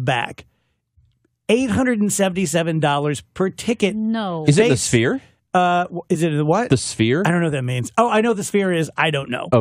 back, eight hundred and seventy-seven dollars per ticket. No, is it the Sphere? Uh, is it the what? The Sphere? I don't know what that means. Oh, I know the Sphere is. I don't know.